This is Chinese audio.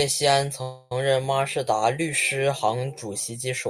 锡安曾任孖士打律师行主席及首